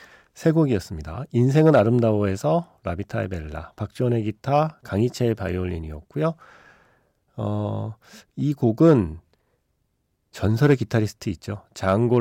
세 곡이었습니다. 인생은 아름다워에서 라비타의 벨라, 박지원의 기타, 강희채의 바이올린이었고요. 어, 이 곡은 전설의 기타리스트 있죠. 장고